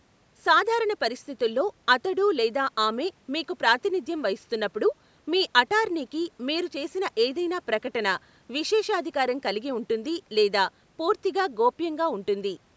సాధారణ పరిస్థితుల్లో, అతడు లేదా ఆమె మీకు ప్రాతినిధ్యం వహిస్తున్నప్పుడు మీ అటార్నీకి మీరు చేసిన ఏదైనా ప్రకటన విశేషాధికారం కలిగి ఉంటుంది లేదా పూర్తిగా గోప్యంగా ఉంటుంది.